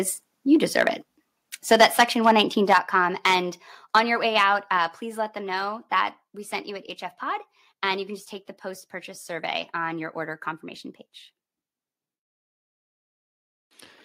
you deserve it. So that's section119.com. And on your way out, uh, please let them know that we sent you at HF Pod, and you can just take the post purchase survey on your order confirmation page.